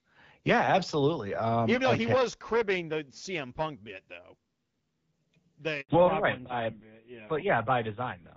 Yeah, absolutely. Um, Even though okay. he was cribbing the CM Punk bit, though. The, it's well, right. you know. But yeah, by design, though.